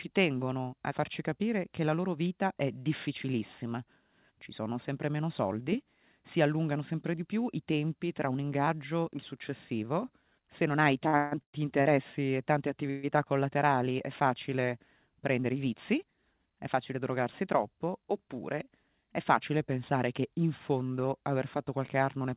tengono a farci capire che la loro vita è difficilissima. Ci sono sempre meno soldi, si allungano sempre di più i tempi tra un ingaggio e il successivo. Se non hai tanti interessi e tante attività collaterali è facile prendere i vizi, è facile drogarsi troppo, oppure è facile pensare che in fondo aver fatto qualche AR non è